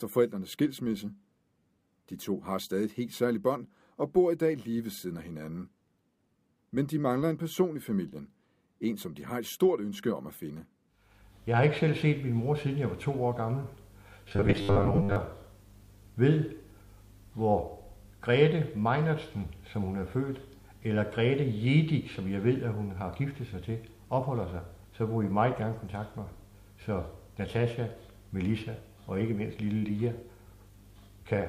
forældrenes skilsmisse. De to har stadig et helt særligt bånd og bor i dag lige ved siden af hinanden. Men de mangler en person i familien. En, som de har et stort ønske om at finde. Jeg har ikke selv set min mor, siden jeg var to år gammel. Så hvis der var nogen, der ved, hvor Grete Meinertsen, som hun er født, eller Grete Jedik, som jeg ved, at hun har giftet sig til, opholder sig, så vil I meget gerne kontakte mig. Så Natasha, Melissa og ikke mindst lille Lia kan